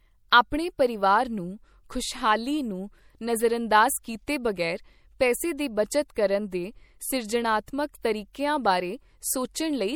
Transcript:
ਆਪਣੇ ਪਰਿਵਾਰ ਨੂੰ, ਖੁਸ਼ਹਾਲੀ ਨੂੰ ਨਜ਼ਰਅੰਦਾਜ਼ ਕੀਤੇ ਬਗ਼ੈਰ ਪੈਸੇ ਦੀ ਬਚਤ ਕਰਨ ਦੇ ਸਿਰਜਣਾਤਮਕ ਤਰੀਕਿਆਂ ਬਾਰੇ ਸੋਚਣ ਲਈ